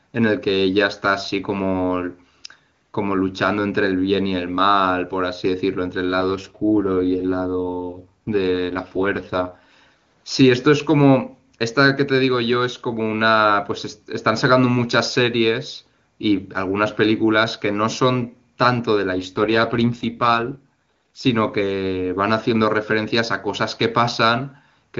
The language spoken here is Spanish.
en el que ella está así como como luchando entre el bien y el mal, por así decirlo, entre el lado oscuro y el lado de la fuerza. Sí, esto es como, esta que te digo yo es como una, pues est- están sacando muchas series y algunas películas que no son tanto de la historia principal, sino que van haciendo referencias a cosas que pasan, que